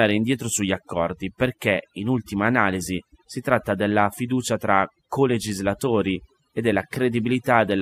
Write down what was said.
indietro sugli accordi perché, in ultima analisi, si tratta della fiducia tra colegislatori e della credibilità